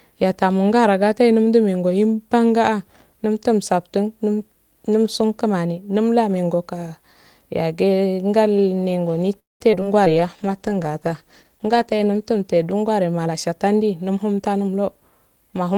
Yatamangara gateeh ndomdun megunggoye iinbbangah ndamddan saftuu ndamssu kmani ndollah mehgo kah yagin ngal mengol nditteldingwareya mattungada nga wuttendol gware mola shettanndi ndumlum tana lah mohum